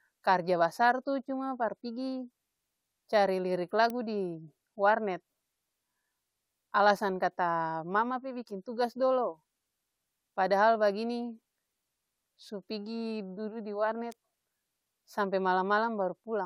karja basar tuh cuma par pigi cari lirik lagu diwarnet alasan kata mama pi biking tugas dolo padahal bagini supigi dudu diwarnet sampe malam-malam baru pulang.